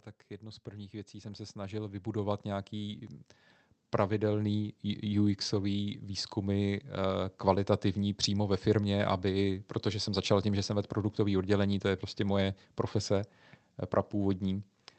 tak jedno z prvních věcí jsem se snažil vybudovat nějaký pravidelný UXový výzkumy eh, kvalitativní přímo ve firmě, aby, protože jsem začal tím, že jsem ved produktový oddělení, to je prostě moje profese eh, prapůvodní,